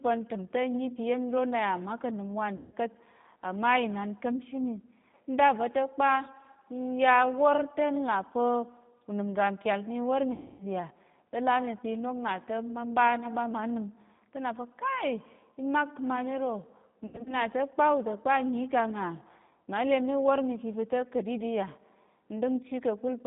pa̱ n təm te n nyi pa̱ iya̱m ro na yà mma kà̱ nnəm wanta̱ ka̱t, à má inan ka̱mshi mi, ń da va̱ ta̱ kpa n ya awor te n là pa̱ unəm ga mpyàl mi wor iza̱ yà, te là á mi pa̱ inok na ta̱ mɓa na ɓa má nəm, te n là pa̱ kai, i mak ka̱ mma mi ro mma mi na ta̱ kpa uda kpa nnyi kang à, ma le mi wor mi ka̱ iva̱ ta̱ ka̱ɗiɗi yà. N ɗəngchi ka̱kul